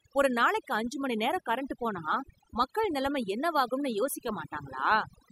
ஒரு நாளைக்கு ஐஞ்சு மணி நேரம் கரண்ட் போனா மக்கள் நிலைமை என்னவாகும்ன்னு யோசிக்க மாட்டாங்களா?